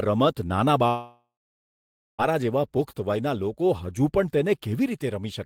રમત નાના તમારા જેવા પુખ્ત વયના લોકો હજુ પણ તેને કેવી રીતે રમી